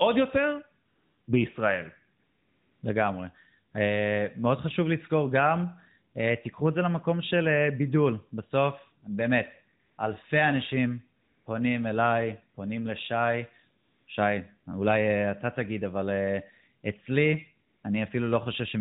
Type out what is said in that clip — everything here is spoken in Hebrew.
יותר, בישראל. לגמרי. אה, מאוד חשוב לזכור גם, אה, תיקחו את זה למקום של אה, בידול. בסוף, באמת, אלפי אנשים פונים אליי, פונים לשי. שי, אולי אה, אתה תגיד, אבל אצלי, אני אפילו לא חושב